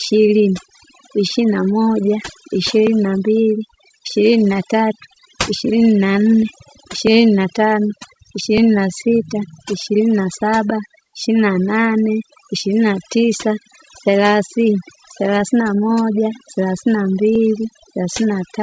ishirini, ishina moja, isherini nambili, ishirini natatu, ishirini nanne, ishirini natano, ishirini nasita, ishirini nasaba, ishina nane, ishirina tisa, salasini, salasina moja, salasina mbili, salasina